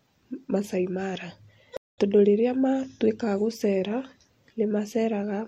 Masaai Mara tondũ rĩrĩa matuĩka agũcera, nĩ maceraga